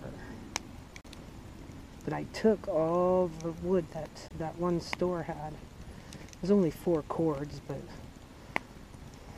but I took all the wood that that one store had. There's only four cords, but